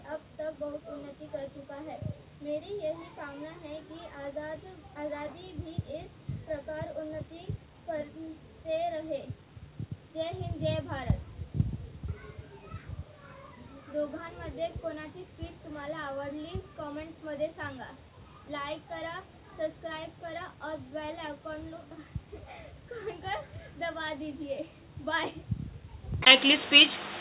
अब तक बहुत उन्नति कर चुका है मेरी यही कामना है कि आज़ाद आज़ादी भी इस प्रकार उन्नति करते रहे जय हिंद जय भारत दोघांमध्ये कोणाची स्पीच तुम्हाला आवडली मध्य सांगा लाईक करा सब्सक्राइब करा और बेल लो कर दबा दीजिए बाय ऐकली स्पीच